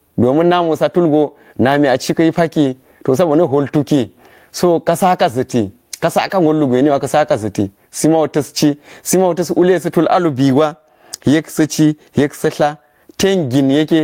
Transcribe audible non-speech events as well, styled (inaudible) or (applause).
domin na miwosa tulgo na mi a ci ka ka̱yi pa kiwu to sa bo na̱ hwol tuk so ka saka zita̱ (noise) ka sa ngot lugwe niwu aka̱ saka ziti si mau tas ci si mau tis wule sa̱ tul alubi gwa yek sa̱ci yeksa̱ tla ten gin yeke